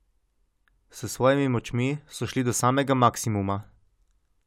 S svojimi močmi so šli do samega maksimuma.